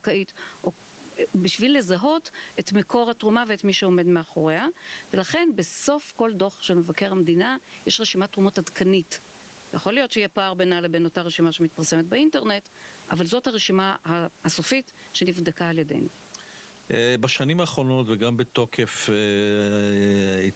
הבנקאית, או בשביל לזהות את מקור התרומה ואת מי שעומד מאחוריה, ולכן בסוף כל דוח של מבקר המדינה יש רשימת תרומות עדכנית. יכול להיות שיהיה פער בינה לבין אותה רשימה שמתפרסמת באינטרנט, אבל זאת הרשימה הסופית שנבדקה על ידינו. אה, בשנים האחרונות וגם בתוקף אה,